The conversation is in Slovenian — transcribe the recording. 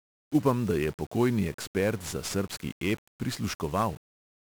Upam, da je pokojni ekspert za srbski ep prisluškoval.